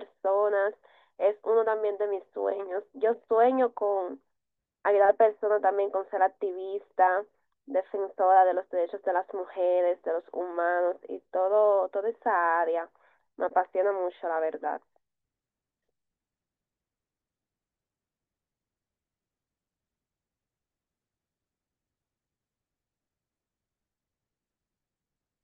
personas es uno también de mis sueños. Yo sueño con ayudar personas también con ser activista, defensora de los derechos de las mujeres, de los humanos y todo, toda esa área. Me apasiona mucho, la verdad.